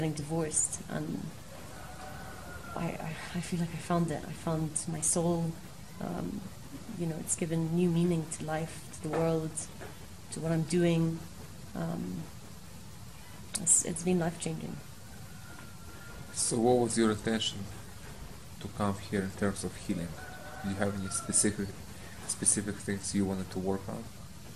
getting divorced. And I, I feel like I found it. I found my soul. Um, you know, it's given new meaning to life, to the world, to what I'm doing. Um, it's, it's been life changing. So, what was your intention to come here in terms of healing? Do you have any specific specific things you wanted to work on?